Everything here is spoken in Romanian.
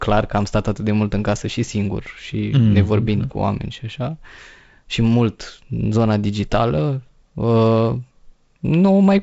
clar că am stat atât de mult în casă și singur și mm. vorbind mm. cu oameni și așa. Și mult în zona digitală. Uh, nu mai